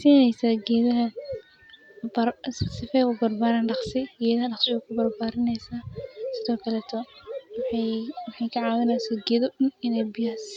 siineysa gedaha bar, si feeyo ku barbaaran dhaqsi. Iyana dhaqsi wey ku barbaaraysa sidoo kale too. Waxay ka caawinaysa gedo inay biyaasi